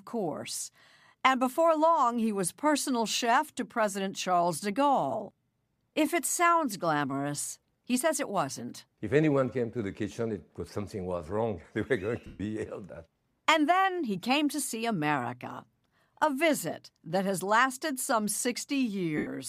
course. And before long, he was personal chef to President Charles de Gaulle. If it sounds glamorous, he says it wasn't. If anyone came to the kitchen, it because something was wrong. They were going to be yelled at. And then he came to see America, a visit that has lasted some 60 years.